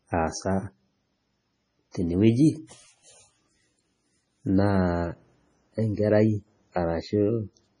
aasa tenewueji naa enkerai arashu